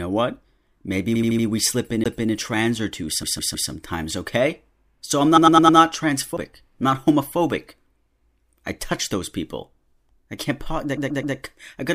know what? Maybe we slip in a trans or two sometimes, okay? So I'm not transphobic, not homophobic. I touch those people. I can't po- that I couldn't